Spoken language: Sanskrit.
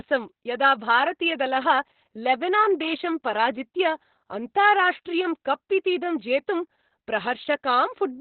आसं यदा भारतीयदलः लेबनान्देशं पराजित्य अन्ताराष्ट्रियं कप् इतीदं जेतुं प्रहर्षकां